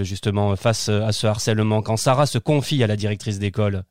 justement face euh, à ce harcèlement quand Sarah se confie à la directrice d'école